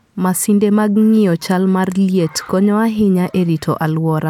Masinde mag ng'iyo chal mar liet konyo ahinya e rito alwora.